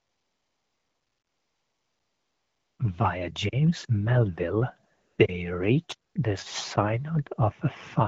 Via James Melville they reached the synod of